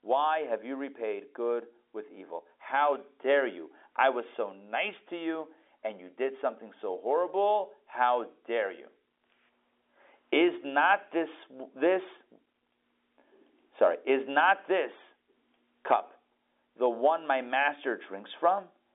Why have you repaid good with evil? How dare you? I was so nice to you, and you did something so horrible. How dare you? Is not this, this, sorry, is not this cup the one my master drinks from.